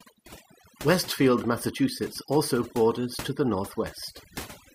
Westfield, Massachusetts, also borders to the northwest.